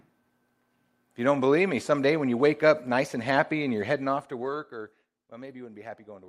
If you don't believe me, someday when you wake up nice and happy and you're heading off to work, or, well, maybe you wouldn't be happy going to